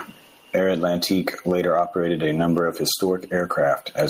Air Atlantique later operated a number of historic aircraft as